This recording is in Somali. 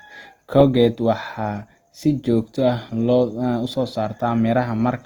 courgette waxa ay si joogto ah u soo saartaa miraha marka